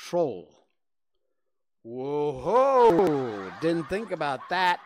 troll? Whoa, didn't think about that,